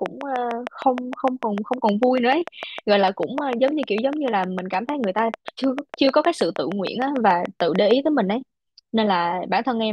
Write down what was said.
cũng ờ, không không còn không còn vui nữa ấy. Gọi là cũng ờ, giống như kiểu giống như là mình cảm thấy người ta chưa chưa có cái sự tự nguyện á, và tự để ý tới mình ấy nên là bản thân em